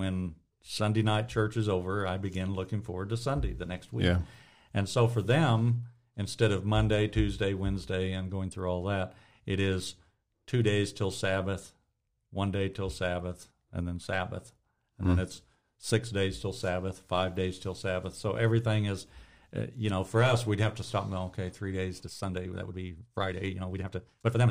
when Sunday night church is over. I begin looking forward to Sunday the next week, yeah. and so for them. Instead of Monday, Tuesday, Wednesday, and going through all that, it is two days till Sabbath, one day till Sabbath, and then Sabbath, and mm then hmm. it's six days till Sabbath, five days till Sabbath. So everything is, uh, you know, for us, we'd have to stop and go, okay, three days to Sunday, that would be Friday, you know, we'd have to, but for them, it's